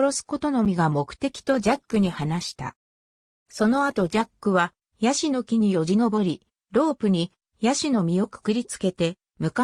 殺すことのみが目的とジャックに話した。その後ジャックは、ヤシの木によじ登り、ロープにヤシの実をくくりつけて、向か